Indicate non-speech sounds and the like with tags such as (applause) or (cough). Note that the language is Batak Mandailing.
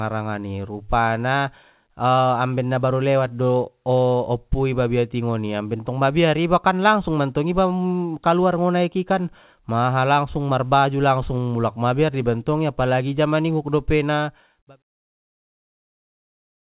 arangani rupana (hesitation) amben na baru lewat do (hesitation) oppoui babiat i ngoni amben tong mabiar iba kan langsung mantong (hesitation) iba kaluar ngon aek i kan maha langsung marbaju langsung mulak mabiar diba ntong i apalagi jaman i gok dopena babiat babiat na marlewatan i topi